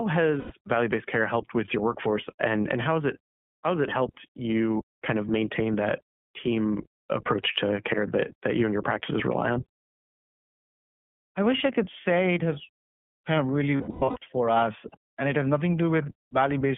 has value-based care helped with your workforce and and how has it how has it helped you kind of maintain that team approach to care that that you and your practices rely on? I wish I could say it has kind of really worked for us. And it has nothing to do with value based